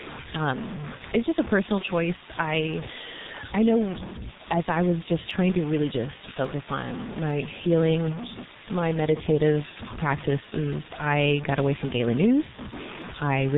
um it's just a personal choice I I know as I was just trying to really just focus on my healing my meditative practices I got away from daily news I